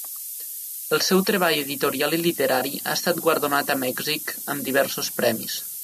El seu treball editorial i literari ha estat guardonat a Mèxic amb diversos premis.